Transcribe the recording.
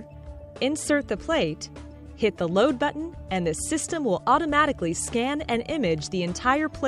insert the plate, hit the load button, and the system will automatically scan and image the entire plate